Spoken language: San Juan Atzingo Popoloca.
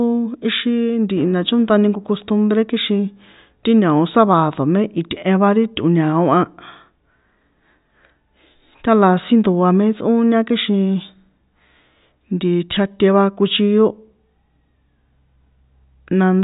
íxin ri ntihi na chónṭani nko costumbre kixin ti ña̱o sábado̱, itꞌen va ri tꞌo̱ ña̱o a, ta la síndo mé tsꞌóña kixin nti tjiate va kuchió, nandá